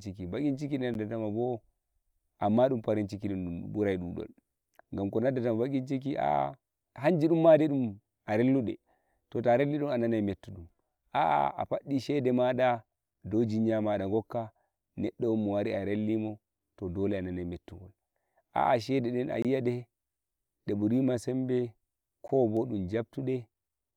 noddete bakin ciki nodda tama mo amma ɗum farincki irinnin non dun burai ɗudol hanje ɗen ma dai arellu a nanai mettuɗun a afaddi shede maɗa dou jinya maɗa kokka neɗdo on o wari a relli mo dole a nanai metuɗun a shede den a relli ɗe ɗe burima semɓe kobo na dun jattuɗe